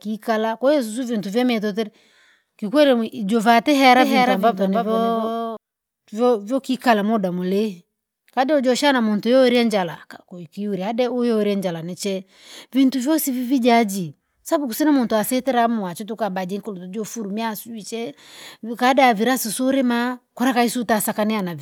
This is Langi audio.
yakikala. Kwahiyo zuzu vintu vyameto tiri, kiukweli mwi- juvati hera vintu mabavyo nivoo, vyo- vyokikala muda mulihi, kadri ujoshana muntu yorye njaraka kuikyura ade uyule njara nichee, vintu vyosi vivijajiji. Sabu kusina muntu asitira mwachu tukaba njinkulutu jufurumia swiche, vikada vila susu urima! Kura kaisuta sakania na